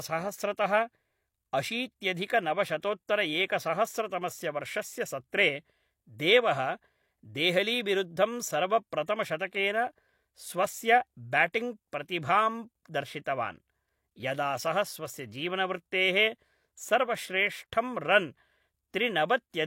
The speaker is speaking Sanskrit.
अशीत्यधिकनवशतोत्तरएकसहस्रतमस्य वर्षस्य सत्रे देवः देहलीविरुद्धं सर्वप्रथमशतकेन स्वस्य ब्याटिङ्ग् प्रतिभां दर्शितवान्, यदा सः स्वस्य जीवनवृत्तेः सर्वश्रेष्ठं रन्